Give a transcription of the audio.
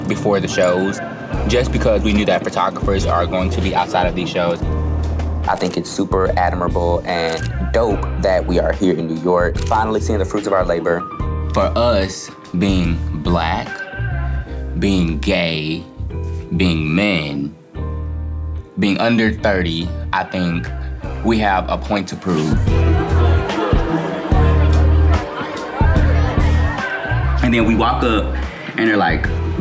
before the shows just because we knew that photographers are going to be outside of these shows. I think it's super admirable and dope that we are here in New York, finally seeing the fruits of our labor. For us, being black, being gay, being men, being under 30, I think we have a point to prove. And then we walk up and they're like,